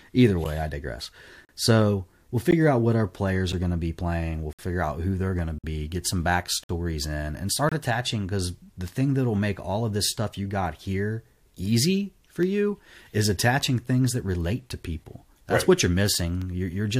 Either way, I digress. So we'll figure out what our players are going to be playing. We'll figure out who they're going to be, get some backstories in, and start attaching because the thing that'll make all of this stuff you got here easy for you is attaching things that relate to people. That's right. what you're missing. You're, you're just